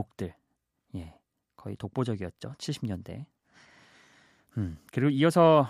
곡들, 예, 거의 독보적이었죠. 70년대. 음, 그리고 이어서